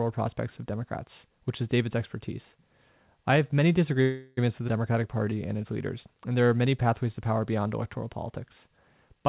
prospects of Democrats, which is David's expertise. I have many disagreements with Democratic Party and its leaders, and there are many pathways to power beyond electoral politics.